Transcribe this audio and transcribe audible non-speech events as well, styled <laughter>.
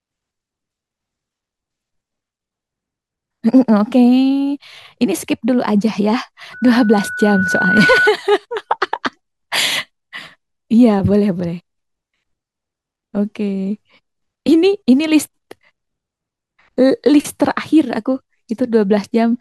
<laughs> Oke, ini skip dulu aja ya. dua belas jam soalnya. <laughs> Iya, boleh, boleh. Oke. Ini ini list l- list terakhir aku itu dua belas jam